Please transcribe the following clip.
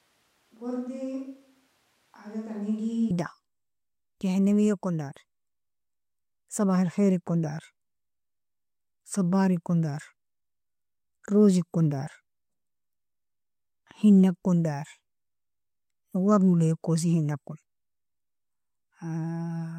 Wardi hajatani digda Jahanamia kondar sabah alkheir kondar, sabar kondar, ros kondar, hina kondar, nowar nolo wakiosi hinakon